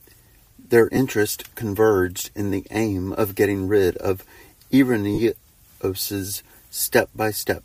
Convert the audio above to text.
Their interest converged in the aim of getting rid of Ireneos step by step.